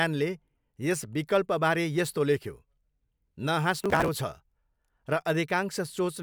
यस विकल्पबारे यस्तो लेख्यो, 'नहाँस्नु गाह्रो छ र अधिकांश सोच्ने